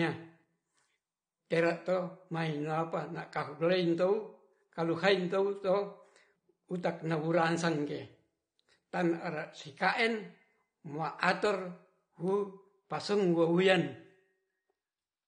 tera to main lapa nakahu glein to kalu hain to-to utak naura sangke tan are sikaen maatur wuu pasungguhuan.